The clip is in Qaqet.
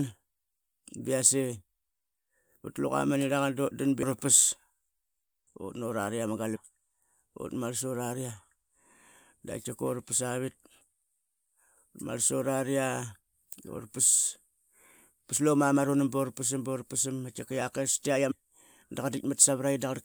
biase pal luqa maniraka dutdan durapas uturari iama galapk utmarl suraria durapas urpas loma ma runam burpasam burpasam tkikiaq kestiatk a daqa ditmat savraiqi